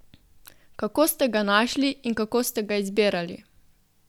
Kako ste ga našli in kako ste ga izbirali?